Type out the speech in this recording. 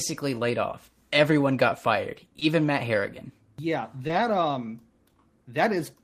basically laid off. Everyone got fired, even Matt Harrigan. Yeah, that um, that is